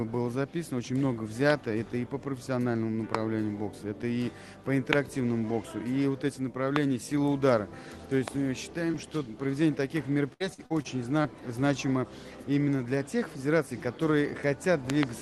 было записано, очень много взято. Это и по профессиональному направлению бокса, это и по интерактивному боксу, и вот эти направления силы удара. То есть э, считаем, что проведение таких мероприятий очень знак, значимо именно для тех федераций, которые хотят двигаться